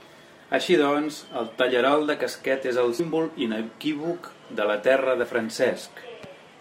Així doncs, el tallarol de casquet és el símbol inequívoc de la terra de Francesc.